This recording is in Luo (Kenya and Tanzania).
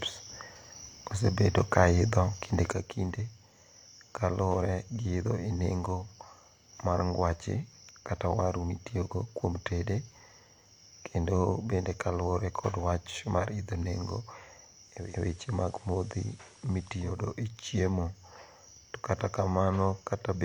osebedo ka itho kinde ka kinde kaluwore gi itho nengo mar ngwache kata waru mitiyogodo kuom tede kendo bende luwore gi wach mar itho nengo' eweche mag mothi mitiyogodo e chiemo to kata kamaoo to kaka